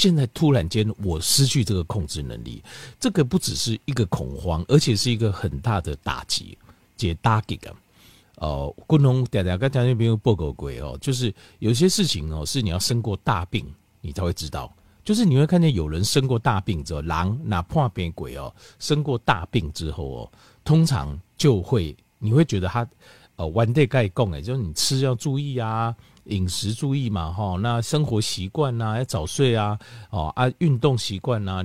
现在突然间我失去这个控制能力，这个不只是一个恐慌，而且是一个很大的打击。解答几个，呃，共同大家刚才那有报告过哦，就是有些事情哦，是你要生过大病，你才会知道。就是你会看见有人生过大病之后，狼哪怕变鬼哦，生过大病之后哦，通常就会你会觉得他呃，one day g 共哎，就是你吃要注意啊，饮食注意嘛哈，那生活习惯呐，要早睡啊，哦啊，运动习惯呐，